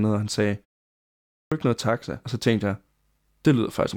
andet, og han sagde, ikke noget taxa? Og så tænkte jeg, det lyder faktisk